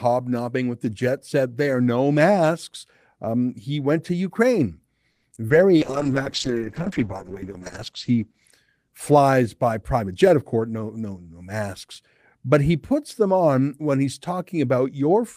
hobnobbing with the jet set. There are no masks. Um, he went to Ukraine, very unvaccinated country, by the way, no masks. He flies by private jet, of course, no, no, no masks. But he puts them on when he's talking about your